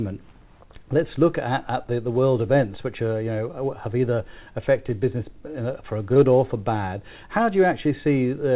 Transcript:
Let's look at, at the, the world events, which are you know have either affected business uh, for a good or for bad. How do you actually see uh,